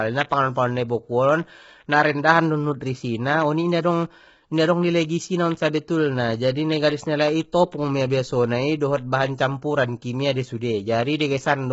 panganon panganon na i bokuon on na rendahan don nutrisi na oni inda dong indo dong nilai gizi na on sabetulna jadi na i gadis ni alai i topung mia biasona i dohot bahan campuran kimia dei sude jadi degesan